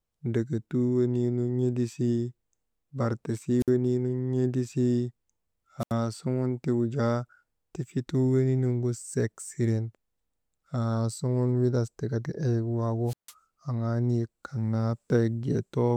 ndreketuu weniinu n̰idisii, bartisii weniinu n̰edesii,, aasuŋunti wujaa tiwituu weniinuŋgu sek siren, aasuŋun windastika ti eyek waagu niyek kan naa eyek jee too